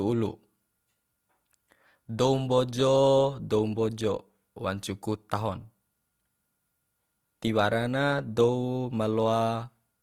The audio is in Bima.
ulu dou mbojo dou mbojo wancu ku tahon tiwara na dou ma loa